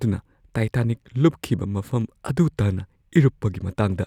ꯑꯗꯨꯅ ꯇꯥꯏꯇꯥꯅꯤꯛ ꯂꯨꯞꯈꯤꯕ ꯃꯐꯝ ꯑꯗꯨ ꯇꯥꯟꯅ ꯏꯔꯨꯞꯄꯒꯤ ꯃꯇꯥꯡꯗ